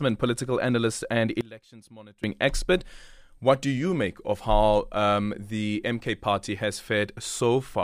political analyst and elections monitoring expert. What do you make of how um, the MK party has fared so far?